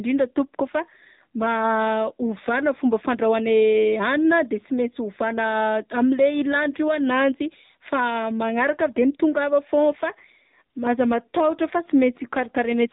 indrindra tompoko fa mba ovana fomba fandrahoànay hanina de sy mainsy ovana am'le ilandrio ananjy fa am'magnaraka de mitongava foagna fa m- aza matahotra fa sy maintsy ho karakarainay